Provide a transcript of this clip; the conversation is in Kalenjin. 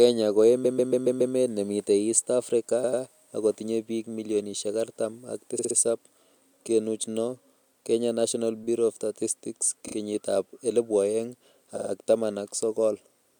Kenya ko emet nemitei East Africa akotinyei biik milionishek artam ak tisab kenuch lo -Kenya National Bureau of Statistics kenyitab elebu oeng ak taman ak sokol